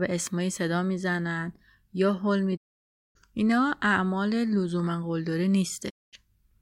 به اسمایی صدا میزنن یا حل میدن اینا اعمال لزوما قلدری نیستش